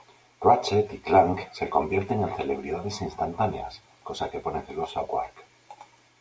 Ratchet y Clank se convierten en celebridades instantáneas, cosa que pone celoso a Qwark.